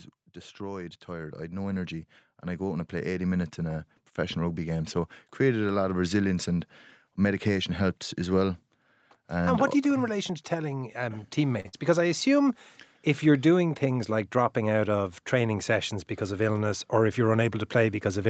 destroyed, tired. I had no energy, and I go out and I play eighty minutes in a professional rugby game. So created a lot of resilience, and medication helped as well. And, and what do you do in relation to telling um, teammates? Because I assume if you're doing things like dropping out of training sessions because of illness, or if you're unable to play because of